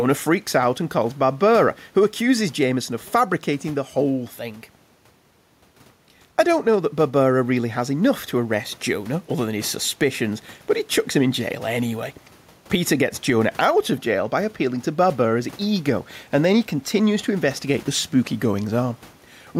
freaks out and calls Barbera, who accuses Jameson of fabricating the whole thing. I don't know that Barbera really has enough to arrest Jonah, other than his suspicions, but he chucks him in jail anyway. Peter gets Jonah out of jail by appealing to Barbera's ego, and then he continues to investigate the spooky goings on.